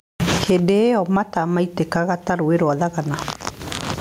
Hĩndĩ ĩo mata maitĩkaga ta rũũĩ rwa Thagana